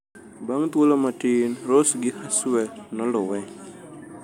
Bang' thuolo matin Ross gi Haswell noluwe.